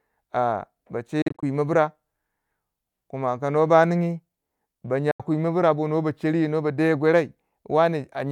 ba cheche yi kwi n ba koma koba no nigi ba nye kwai ba yiwa bo noba chery ro gwerai